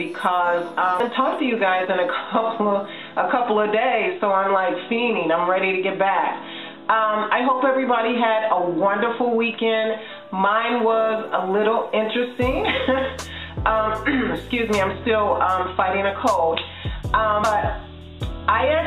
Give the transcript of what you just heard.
because um, haven't talked to you guys in a couple of, a couple of days, so I'm like fiending. I'm ready to get back. Um, I hope everybody had a wonderful weekend. Mine was a little interesting. Um, excuse me, I'm still um, fighting a cold. Um, but I